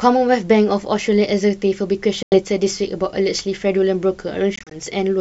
Commonwealth Bank of Australia executives will be questioned later this week about allegedly fraudulent broker arrangements and